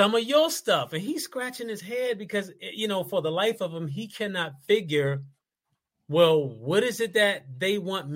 of your stuff. And he's scratching his head because, eh, you know, for the life of him, he cannot figure, well, what is it that they want